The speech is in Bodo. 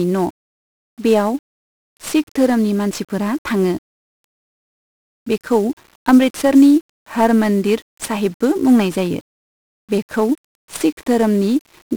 न'। बेयाव शिख धोरोमनि मानसिफोरा थाङो। बेखौ अमृतसरनि हर मन्दिर साहिबबो बुंनाय जायो। बेखौ शिख धोरोमनि